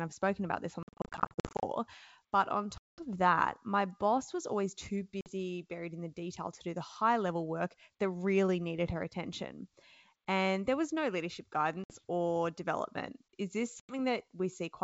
I've spoken about this on the podcast before. But on top of that, my boss was always too busy, buried in the detail, to do the high level work that really needed her attention. And there was no leadership guidance or development. Is this something that we see quite